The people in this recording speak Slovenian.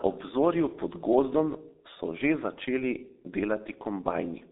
obzorju pod gozdom so že začeli delati kombajni.